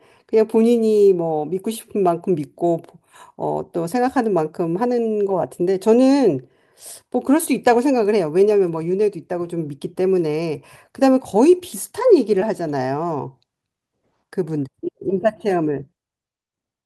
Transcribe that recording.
그냥 본인이 뭐, 믿고 싶은 만큼 믿고, 어, 또 생각하는 만큼 하는 것 같은데, 저는 뭐, 그럴 수 있다고 생각을 해요. 왜냐하면 뭐, 윤회도 있다고 좀 믿기 때문에. 그다음에 거의 비슷한 얘기를 하잖아요. 그분, 인사 체험을.